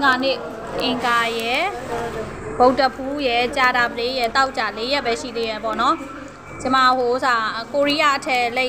္ဂါနေ့အင်္ဂါရယ်ဗုဒ္ဓဖူးရယ်ကြာတာပလေးရယ်တောက်ကြလေးရက်ပဲရှိသေးရယ်ပေါ့နော်ကျွန်မဟိုစာကိုရီးယားအထက်လိတ